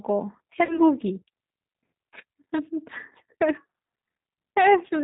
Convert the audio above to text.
햄부기, 햄,